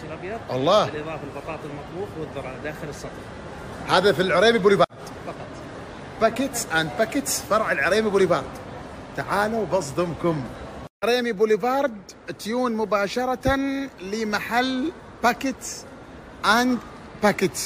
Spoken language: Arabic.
الابيض الله بالاضافه البطاطا المطبوخ والذره داخل السطح هذا في العريبي بوليفارد فقط باكيتس اند باكيتس فرع العريبي بوليفارد تعالوا بصدمكم عريمي بوليفارد تيون مباشرة لمحل باكيت اند باكيت